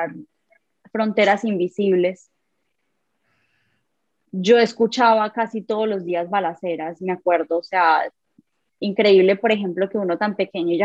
fronteras invisibles yo escuchaba casi todos los días balaceras, me acuerdo, o sea, increíble, por ejemplo, que uno tan pequeño